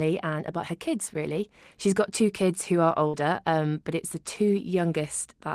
and about her kids, really. She's got two kids who are older, um, but it's the two youngest that